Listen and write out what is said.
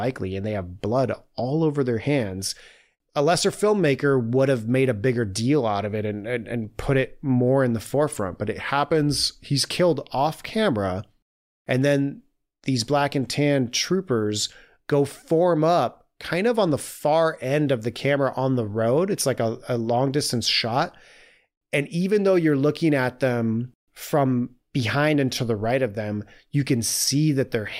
likely, and they have blood all over their hands. A lesser filmmaker would have made a bigger deal out of it and, and, and put it more in the forefront, but it happens. He's killed off camera, and then these black and tan troopers go form up kind of on the far end of the camera on the road. It's like a, a long distance shot. And even though you're looking at them from behind and to the right of them, you can see that their